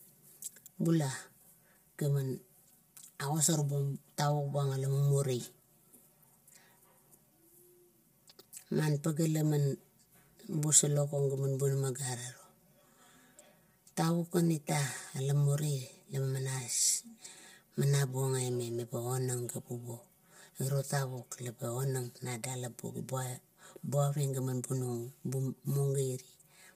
Bula, gaman agosor bung tavuk buang ila mumuri. Non pagea laman busologong gaman bunama agarit, tavuk kan ita ila mumuri meba nabuong aime meba onang ga bubo. Iro tavuk laba onang da dalap buo laba buaving gaman bumung it,